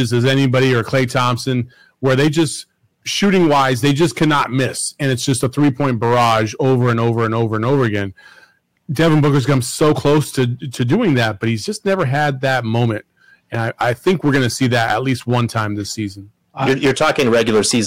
as anybody or Klay Thompson, where they just shooting wise, they just cannot miss. And it's just a three point barrage over and over and over and over again. Devin Booker's come so close to to doing that, but he's just never had that moment. And I, I think we're going to see that at least one time this season. You're, you're talking regular season